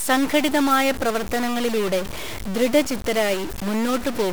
സംഘടിതമായ പ്രവര്ത്തനങ്ങളിലൂടെ ദൃഢചിത്തരായി മുന്നോട്ട്